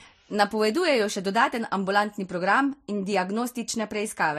Napovedujejo še dodaten ambulantni program in diagnostične preiskave.